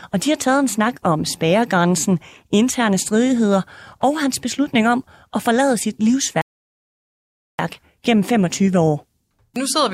og de har taget en snak om spærregrænsen, interne stridigheder og hans beslutning om at forlade sit livsværk gennem 25 år. Nu sidder vi